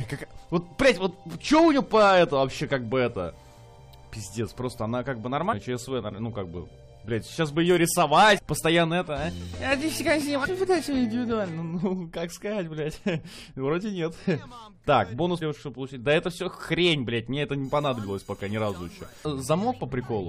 Как... Вот, блять, вот что у нее по это вообще как бы это? Пиздец, просто она как бы нормально нее, ЧСВ, ну как бы, блять, сейчас бы ее рисовать постоянно это, а? А ты всегда занимался преподавателем индивидуально? Ну, ну, как сказать, блядь. Вроде нет. Так, бонус девушку, чтобы получить. Да это все хрень, блядь, мне это не понадобилось пока ни разу еще. э, замок по приколу?